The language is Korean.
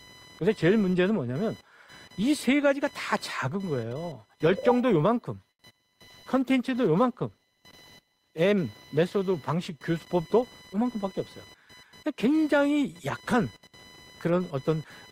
근데 제일 문제는 뭐냐면 이 세 가지가 다 작은 거예요. 열정도 요만큼, 컨텐츠도 요만큼, M, 메소드, 방식, 교수법도 요만큼밖에 없어요. 굉장히 약한 그런 어떤